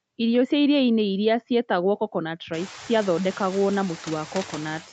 Irio cia iria-inĩ iria cietagwo coconut rice ciathondekagwo na mũtu wa coconut.